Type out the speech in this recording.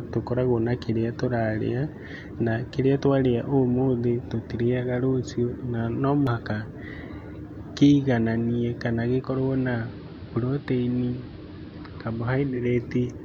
tũkoragwo na kĩrĩa tũrarĩa, na kĩrĩa twarĩa ũmũthĩ, tũtirĩaga rũciũ na no mũhaka kĩigananie kana gĩkorwo na protein, carbohydrate,